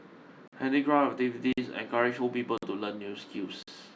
handicraft activities encourage old people to learn new skills